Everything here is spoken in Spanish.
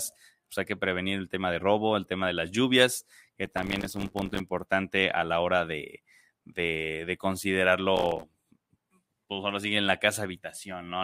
Pues hay que prevenir el tema de robo, el tema de las lluvias, que también es un punto importante a la hora de, considerarlo, pues ahora sigue en la casa habitación, ¿no?